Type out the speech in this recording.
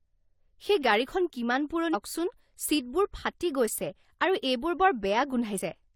সেই গাড়ীখন কিমান পুৰণি চাওকচোন। ছীটবোৰ ফাটি গৈছে আৰু এইবোৰ বৰ বেয়া গোন্ধাইছে।